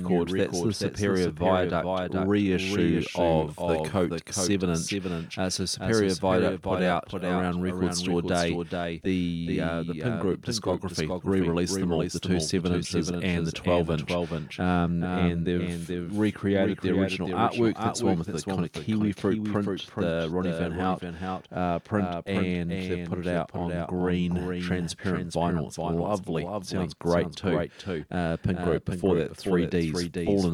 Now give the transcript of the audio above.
new record. That's the Superior Viaduct reissue of the Coat 7 inch. Uh, so, Superior Viaduct put out around Record Store Day the uh, the Pin Group discography, re-released them all, the two seven inches and the twelve inch, um, and they've recreated the original artwork. That's one with the kind of kiwi fruit print, the Ronnie Van Hout uh, print, and they've put it out on green transparent vinyl. It's lovely, sounds great too. Uh, Pin Group. Before that, three Ds,